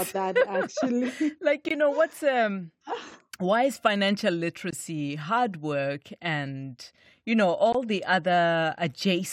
that actually. like you know, what's um, why is financial literacy hard work and you know all the other adjacent